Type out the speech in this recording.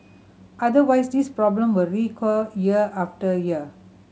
otherwise this problem will recur year after year